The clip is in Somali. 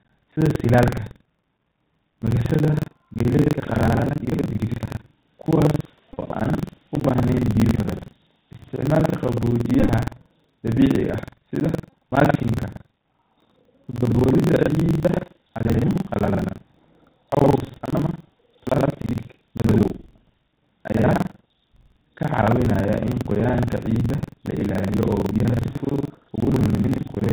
xiliga abarta sitha bixisada geedka qalalan iyo digirta kuwas oo an u bahnen biyo badan isticmalka qawojiyaha biyaha ah dawoliida ciida calemo qalalan cos ama plastic madow aya ka cawinaya in qoyanka ciida la ilaliyo oo biyaha si fuduud oga